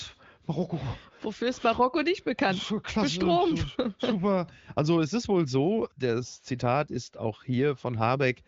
Marokko. Wofür ist Marokko nicht bekannt? Für, Klasse, Für Strom. Super. Also es ist wohl so, das Zitat ist auch hier von Habeck